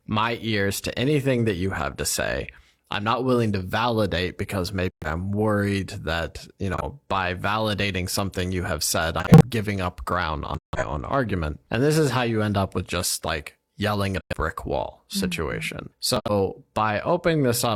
my ears to anything that you have to say. I'm not willing to validate because maybe I'm worried that, you know, by validating something you have said, I am giving up ground on my own argument. And this is how you end up with just like yelling at a brick wall mm-hmm. situation. Mm-hmm. So by opening this up